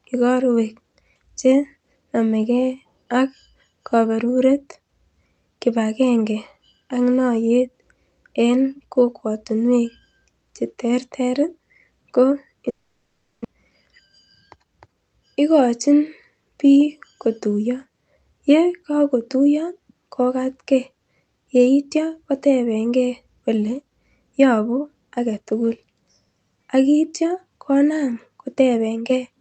igorwek che nomegee ak kaberuret, kipakenge ak noiyet en kokwotinwek cheterter ii ko ikochin biik kotuiyo yekotuiyo kokatge, yeityo kotepengee oleyopu agetugul akityia konam kotepengee